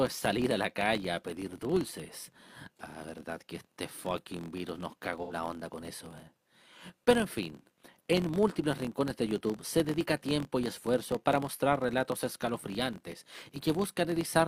es salir a la calle a pedir dulces. la verdad que este fucking virus nos cagó la onda con eso, eh. Pero en fin, en múltiples rincones de YouTube se dedica tiempo y esfuerzo para mostrar relatos escalofriantes y que buscan erizar